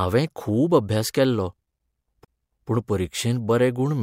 हांवें खूब अभ्यास केल्लो, पूण परिक्षेंत बरे गूण